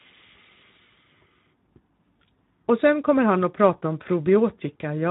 Och sen kommer han att prata om probiotika. Jag